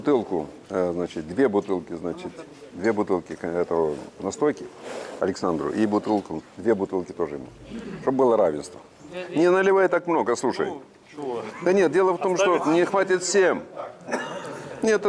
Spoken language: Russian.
бутылку, э, значит, две бутылки, значит, две бутылки этого настойки Александру и бутылку, две бутылки тоже ему. Чтобы было равенство. Не наливай так много, слушай. Да нет, дело в том, что не хватит всем. Нет,